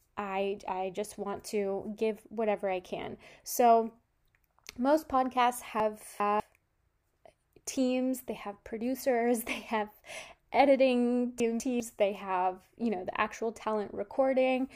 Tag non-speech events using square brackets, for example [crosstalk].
I I just want to give whatever I can. So most podcasts have teams, they have producers, [laughs] they have editing teams, they have, you know, the actual talent recording